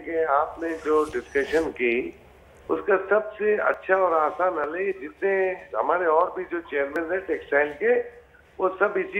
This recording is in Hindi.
कि आपने जो डिस्कशन की उसका सबसे अच्छा और आसान हल है जितने हमारे और भी जो चेयरमैन है टेक्सटाइल के वो सब इसी